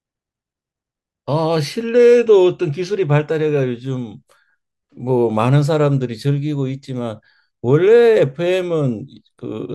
아 실내에도 어떤 기술이 발달해가 요즘 뭐 많은 사람들이 즐기고 있지만 원래 FM은 그